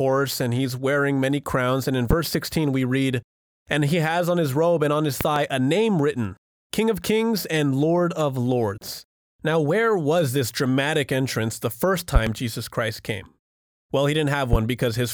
horse, and he's wearing many crowns. And in verse 16, we read, And he has on his robe and on his thigh a name written King of Kings and Lord of Lords. Now, where was this dramatic entrance the first time Jesus Christ came? Well, he didn't have one because his